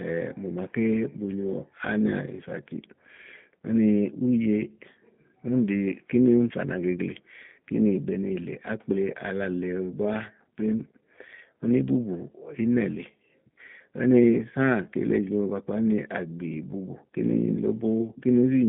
mòmàa ké bu nyo á nà íƒati, úni úye kíni únì ɖìi kíni úni ƒana gegle kíni be yìlè akple ala lèe búá uni ìbùbù ínɛ̀ lèe, úni sãã kile nyòo ba kpalí ni àgbì ìbubù kíni ìí nyi lóbóó, kìni ìí zì